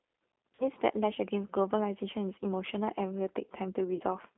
this backlash against globalisation is emotional and will take time to resolve